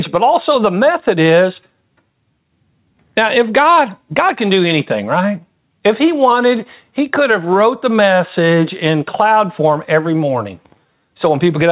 but also the method is now if God God can do anything, right? If he wanted, he could have wrote the message in cloud form every morning so when people get